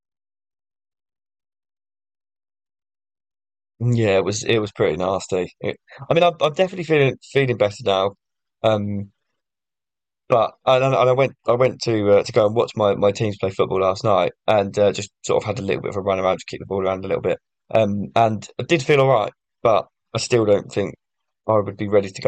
yeah, it was it was pretty nasty. It, I mean, I'm, I'm definitely feeling feeling better now. Um, But and, I- and I went I went to uh, to go and watch my, my teams play football last night and uh, just sort of had a little bit of a run around to kick the ball around a little bit. Um, and I did feel all right, but I still don't think I would be ready to go